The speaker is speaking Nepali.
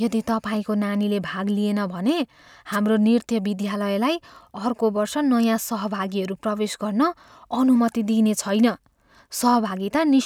यदि तपाईँको नानीले भाग लिएन भने हाम्रो नृत्य विद्यालयलाई अर्को वर्ष नयाँ सहभागीहरू प्रवेश गर्न अनुमति दिइने छैन। सहभागिता